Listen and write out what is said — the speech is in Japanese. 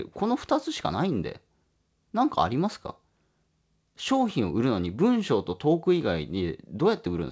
この二つしかないんで。なんかありますか商品を売るのに文章とトーク以外にどうやって売るんで